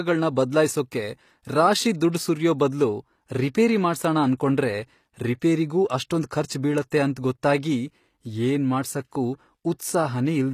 ಬದ್ಲಾಯ್ಸೋಕೆ ರಾಶಿ ದುಡ್ಡ್ ಸುರ್ಯೋ ಬದ್ಲು ರಿಪೇರಿ ಮಾಡ್ಸಣ ಅನ್ಕೊಂಡ್ರೆ ರಿಪೇರಿಗೂ ಅಷ್ಟೊಂದ್ ಖರ್ಚ್ ಬೀಳತ್ತೆ ಅಂತ್ ಗೊತ್ತಾಗಿ ಏನ್ ಮಾಡ್ಸಕ್ಕೂ ಉತ್ಸಾಹನೇ